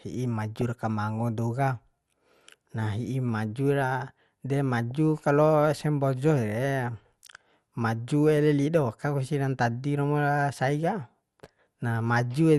hi'i maju ra kamango dou ka na hi'i maju ra de maju kalo se mbojo re maju ele lido aka kusi rantadi romo ra sai ka nah maju